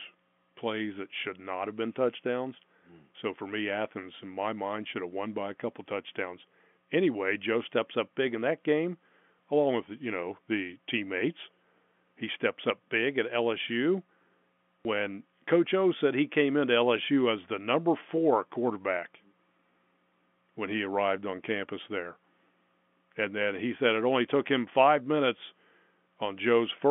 plays that should not have been touchdowns. Mm. So for me, Athens, in my mind, should have won by a couple touchdowns. Anyway, Joe steps up big in that game, along with you know the teammates. He steps up big at LSU when Coach O said he came into LSU as the number four quarterback when he arrived on campus there. And then he said it only took him five minutes on Joe's